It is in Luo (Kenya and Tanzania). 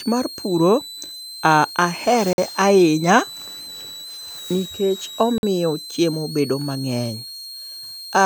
mar puro ahere ahinya nikech omiyo chiemo bedo mang'eny.